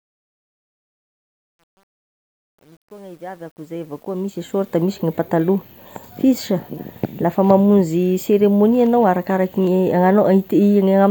sôrta, da misy gne pataloa, da misy koa gne viavy akoa zay avao koa misy e sôrta misy gne pataloa, f'izy sha lafa mamonzy céremonie enao arakaraky gne agnan-